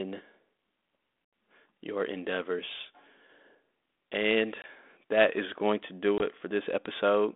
your endeavors. And that is going to do it for this episode